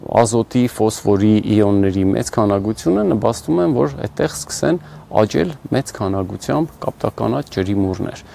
ազոտի, ֆոսֆորի իոնների մեծ քանակությունը նպաստում են, որ այդտեղ սկսեն աճել մեծ քանակությամբ կապտականած ջրիմուռներ։